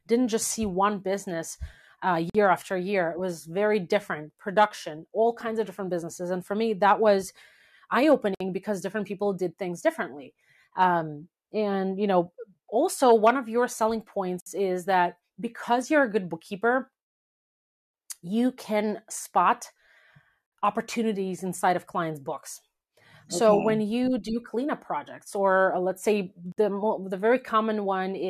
didn't just see one business uh, year after year it was very different production all kinds of different businesses and for me that was eye-opening because different people did things differently um, and you know also one of your selling points is that because you're a good bookkeeper you can spot opportunities inside of clients' books. Okay. So when you do cleanup projects, or uh, let's say the the very common one